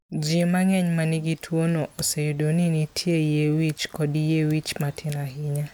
Ji mang'eny ma nigi tuwono, oseyudo ni nitie yie wich kod yie wich matin ahinya.